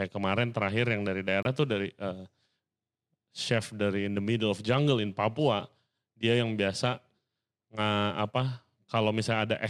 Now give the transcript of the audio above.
kayak kemarin terakhir yang dari daerah tuh dari uh, chef dari in the middle of jungle in Papua dia yang biasa uh, apa kalau misalnya ada